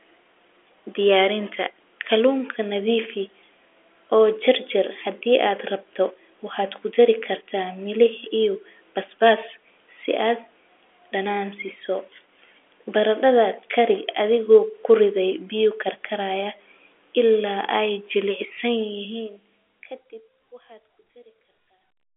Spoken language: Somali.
diyaarinta, kaluunka diyaari oo jarjar hadii aad rabto waxaad kudari kartaa milix iyo basbas si aad danaan usiiso, barada kari adigo kuridaayo biya ila aay jilcaan kadib waxaad kudari kartaa